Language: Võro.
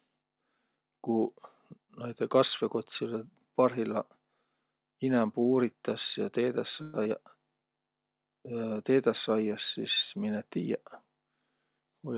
ku naidõ kasvõ kotsilõ parhilla inämb uuritas ja teedäq saiaq, teedäq saias, sis mineq tiiäq,